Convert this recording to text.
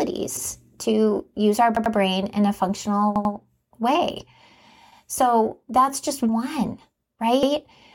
abilities to use our brain in a functional way. So that's just one, right?